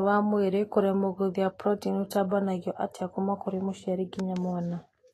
wa mwĩrĩ kũremwo gũthĩa proteini ũtambanagio atĩa kuma kũrĩ mũciari nginya mwana